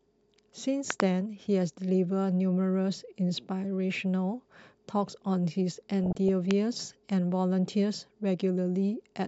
since then he has delivered numerous inspirational talks on his endeavours and volunteers regularly at